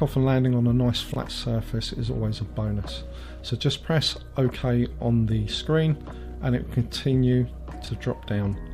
and landing on a nice flat surface is always a bonus. So just press OK on the screen and it will continue to drop down